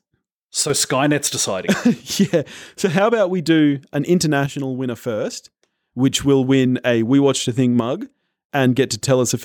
So Skynet's deciding. yeah. So how about we do an international winner first, which will win a We Watched a Thing mug, and get to tell us a